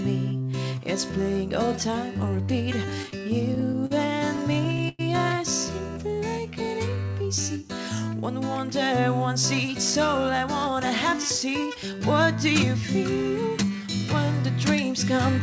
me, it's playing all time or repeat. You and me, I seem like an ABC. One wonder, one seat, so I wanna have to see. What do you feel when the dreams come